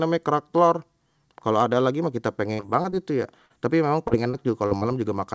name kerak telor kalau ada lagi mah kita pengen banget itu ya tapi memang paling enak tuh kalau malam tu juga makan